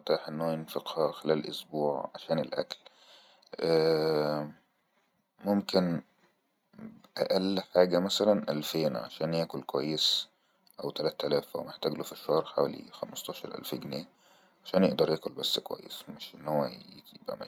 متاح انه ينفقها خلال اسبوع عشان الاكل اااا ممكن أئل حاجه مثلن ألفين عشان ياكل كويس او تلتلاف محتاجله في الشهر حوال خمستاشر الف جنية عشان يئدر بس ياكل كويس مش انه هو يءءء